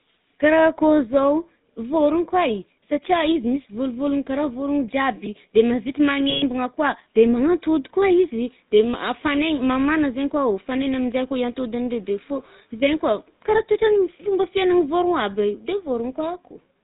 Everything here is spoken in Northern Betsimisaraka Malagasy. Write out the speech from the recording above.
Ka raha akôho zao vorogno koay. Satrià izy misy volovolony karaha vorogno jiaby. De mavity magnembona kôa. De manantody kôa izy, de afagnainy-mamagna zaigny kôa, o-fagnainy aminje kôa iantôdiny ndre de fô, zaigny kôa karaha toetrin’fômba fiainan’ny vorogno aby reo, de vorogno kôa